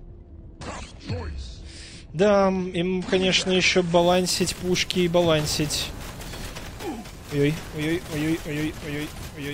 Да, им, конечно, еще балансить пушки и балансить. Ой-ой, ой-ой, ой-ой, ой-ой, ой-ой, ой-ой.